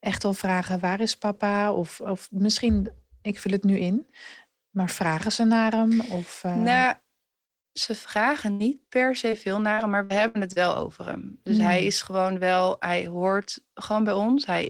echt wel vragen: waar is papa? Of, of misschien, ik vul het nu in, maar vragen ze naar hem? Of, uh... Nou, ze vragen niet per se veel naar hem, maar we hebben het wel over hem. Dus hij mhm. is gewoon wel, hij hoort gewoon bij ons. Hij,